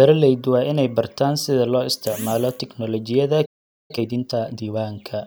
Beeraleydu waa inay bartaan sida loo isticmaalo tignoolajiyada kaydinta diiwaanka.